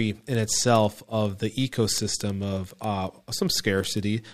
in itself of the ecosystem of uh, some scarcity,